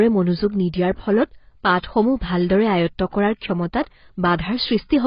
মনোযোগ নিদিয়াৰ ফলত পাঠসমূহ ভালদৰে আয়ত্ত কৰাৰ ক্ষমতাত বাধাৰ সৃষ্টি